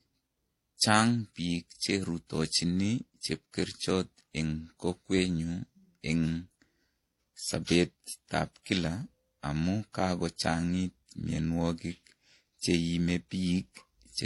Chang bik cherutochin cheokeruchot eng kokwenyon eng sbetab Kila, amun kakochangit mnyanwakik cheimebik bik